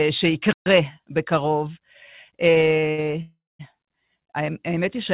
שיקרה בקרוב. אה, האמת היא